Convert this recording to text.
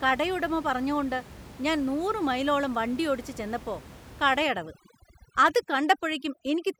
കടയുടമ പറഞ്ഞ കൊണ്ട് ഞാൻ നൂറ് മൈലോളം വണ്ടിയോടിച്ച് ചെന്നപ്പോ കടയടവ്. അത് കണ്ടപ്പോഴേക്കും എനിക്ക്